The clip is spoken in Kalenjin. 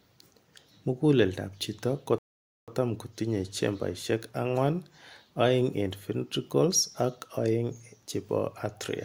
Muguleldap chito kotam kotinye chamber ishek anwan, oeng che ventricles ak oeng chepo Atria.